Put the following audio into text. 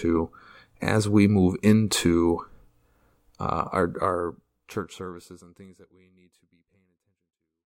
to as we move into uh, our, our church services and things that we need to be paying attention to